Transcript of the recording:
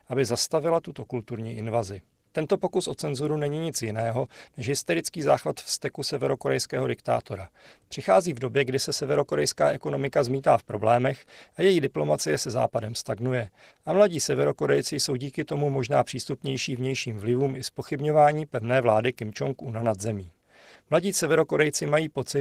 aby zastavila tuto kulturní invazi. Tento pokus o cenzuru není nic jiného než hysterický záchvat v steku severokorejského diktátora. Přichází v době, kdy se severokorejská ekonomika zmítá v problémech a její diplomacie se západem stagnuje. A mladí severokorejci jsou díky tomu možná přístupnější vnějším vlivům i spochybňování pevné vlády Kim Jong-una nad zemí. Mladí severokorejci mají pocit,